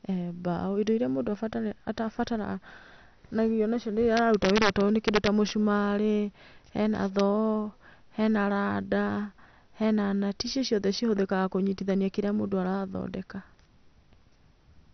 mbaũ. Indo irĩa mũndũ abataraga nĩiria araruta nacio kĩndũ ta mũcumarĩ, hena thoo, hena rada, hena nati icio ciothe cihũthĩkaga kũnyitithania kĩrĩa mũndũ arathondeka.